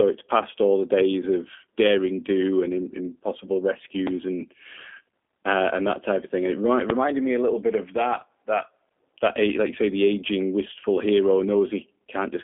it's past all the days of daring do and impossible rescues and uh, and that type of thing. And it reminded me a little bit of that that like you say the aging wistful hero knows he can't just